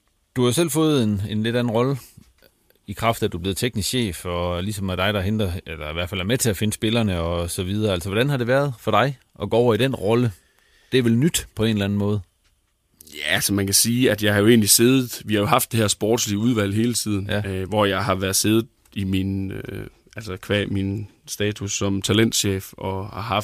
Du har selv fået en, en lidt anden rolle i kraft af, at du er blevet teknisk chef, og ligesom er dig, der henter, eller i hvert fald er med til at finde spillerne og så videre. Altså, hvordan har det været for dig at gå over i den rolle? Det er vel nyt på en eller anden måde? Ja, så man kan sige, at jeg har jo egentlig siddet, vi har jo haft det her sportslige udvalg hele tiden, ja. øh, hvor jeg har været siddet i min, øh, altså kvæg min status som talentchef, og har haft